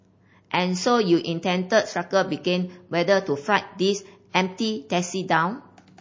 and so you intent struggle begin whether to flag these empty taxi down